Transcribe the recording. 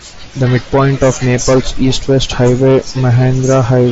The midpoint of Nepal's east-west highway Mahendra Highway